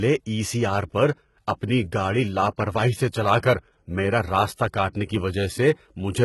ای C R پر اپنی گاڑی لاپرواہی سے چلا کر میرا راستہ کاٹنے کی وجہ سے مجھے